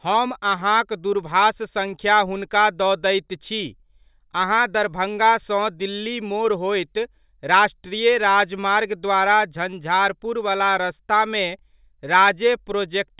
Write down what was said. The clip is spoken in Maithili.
हम अहाॅंक दूरभाष सङ्ख्या हुनका दऽ दैत छी, अहाँ दरभंगासॅं दिल्ली मोड़ होइत राष्ट्रीय राजमार्ग द्वारा झंझारपुरवला रस्तामे राजे प्रोजेक्टक